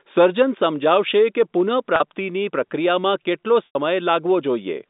સર્જન સમજાવશે કે પુનઃપ્રાપ્તિની પ્રક્રિયામાં કેટલો સમય લાગવો જોઈએ.